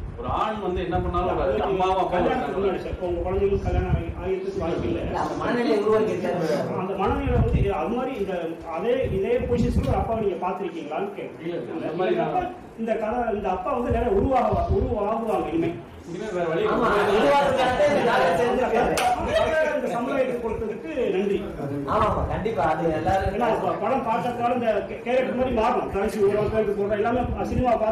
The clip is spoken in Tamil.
ஒரு ஆண் வந்து என்ன பண்ணாலும் அம்மாவும் உங்க குழந்தைகளுக்கு கல்யாணம் ஆகிட்டு வாழ்க்கையில் அந்த மனநிலையை அந்த மனநிலை வந்து அது மாதிரி இந்த அதே இதே பொசிஷன் ஒரு அப்பா நீங்க பாத்திருக்கீங்களான்னு கேட்குறீங்க இந்த கதை இந்த அப்பா வந்து நிறைய உருவாக உருவாகுவாங்க இனிமே இனிமே வேற வழி வெற்றி ஆமா அது எல்லாரும் ஏன்னா படம் பார்த்தாலும் இந்த கேரக்டர் மாதிரி மாறும் கடைசி ஒரு வாழ்க்கை போடுற எல்லாமே சினிமா